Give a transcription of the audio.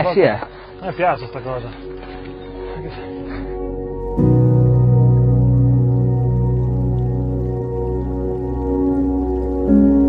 Eh fa... sì, eh. A me piace sta cosa.